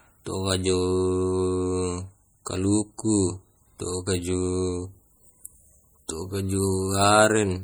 to kaju kaluku, to kaju to kaju aren,